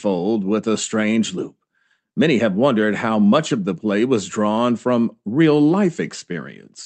tenfold with a strange loop. Many have wondered how much of the play was drawn from real life experience.